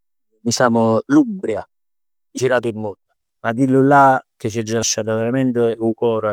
diciamo l'Umbria. Io girato il mondo. Ma chillullà che ch'aggia lasciat verament 'o core